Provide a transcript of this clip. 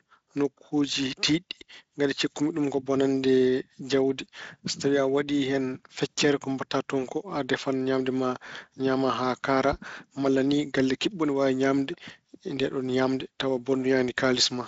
nokkuuji tiiɗɗi. Cikku mi ɗum ko bonnande jawdi. So tawi a waɗi hen feccere ko mbaɗta toon ko, a defan ñaamde ma, ñaamaa haa kaara, malla ni galle kiɓɓo ina waawi ñaamde e ndeeɗoon ñaamde tawa a bonnoyaani kaalis ma.